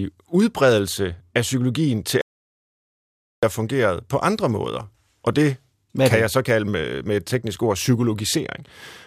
udbredelse af psykologien til fungerede på andre måder. Og det med kan jeg så kalde med, med et teknisk ord psykologisering.